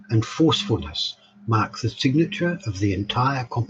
and forcefulness mark the signature of the entire